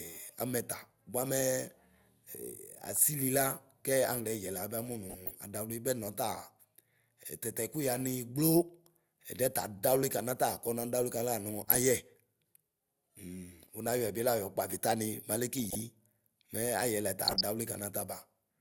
amɛta buamɛɛ ee asili la anuɣɛɛyɛ la ɛbamu nuu adaωli. Bɛ nɔ taa tetekuyɛ ani gblo ɛdiɛ tadaωli kanata kɔna daωli kana la nu ayɛ hm unayɔɛ bila yɔ kpɔavi ta ni m malɛ kiyi; mɛ ayɛlɛta dawli kanata ba.